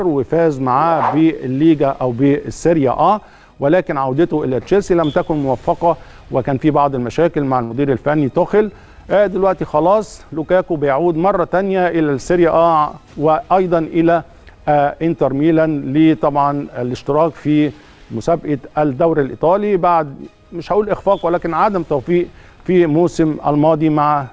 وفاز معاه بالليجا او بالسيريا اه ولكن عودته الى تشيلسي لم تكن موفقه وكان في بعض المشاكل مع المدير الفني توخل آه دلوقتي خلاص لوكاكو بيعود مره ثانيه الى السيريا اه وايضا الى آه انتر ميلان لطبعا الاشتراك في مسابقه الدوري الايطالي بعد مش هقول اخفاق ولكن عدم توفيق في موسم الماضي مع